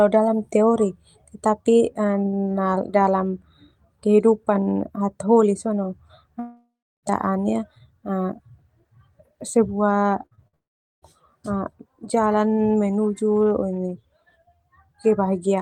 dalam teori tetapi dalam kehidupan hataholi sona penderitaannya sebuah jalan menuju kebahagiaan.